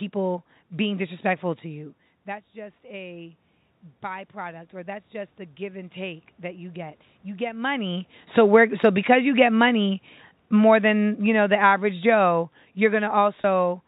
people being disrespectful to you that's just a byproduct or that's just the give and take that you get you get money so we're so because you get money more than you know the average joe you're gonna also